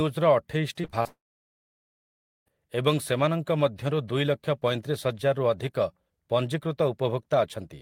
ଅଠେଇଶଟି ଭାଷା ଏବଂ ସେମାନଙ୍କ ମଧ୍ୟରୁ ଦୁଇଲକ୍ଷ ପଇଁତିରିଶହଜାରରୁ ଅଧିକ ପଞ୍ଜୀକୃତ ଉପଭୋକ୍ତା ଅଛନ୍ତି